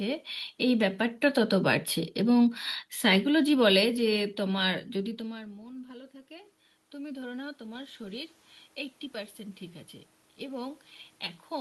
এই ব্যাপারটা তত বাড়ছে এবং সাইকোলজি বলে যে তোমার যদি তোমার মন ভালো থাকে তুমি ধরে নাও তোমার শরীর এইট্টি পার্সেন্ট ঠিক আছে এবং এখন